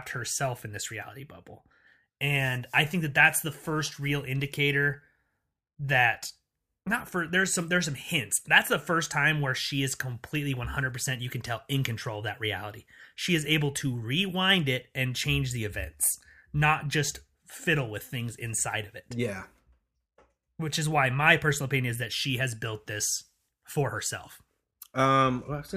herself in this reality bubble and I think that that's the first real indicator that not for there's some there's some hints. That's the first time where she is completely 100% you can tell in control of that reality. She is able to rewind it and change the events, not just fiddle with things inside of it. Yeah. Which is why my personal opinion is that she has built this for herself. Um well, I was